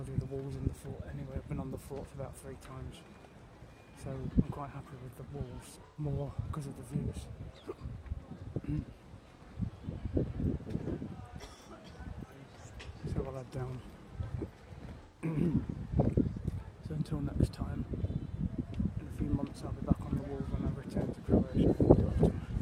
do the walls in the fort anyway. I've been on the fort for about three times, so I'm quite happy with the walls more because of the views. so I'll head down. so until next time, in a few months I'll be back on the walls when I return to Croatia. Please